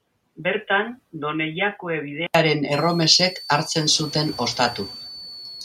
Bertan, Done Jakue bidearen erromesek hartzen zuten ostatu.